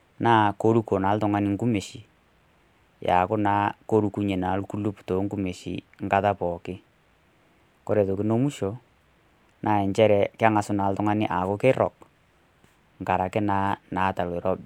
naa keruko naa oltung'ani eaku naa kerukunye ake olkuluk too inkumeshin enkata pookin. Kore aitoki nemusho naa enchere keng'asu naa aaku oltung'ani aaku keirog enkaraki naa naata oloirobi.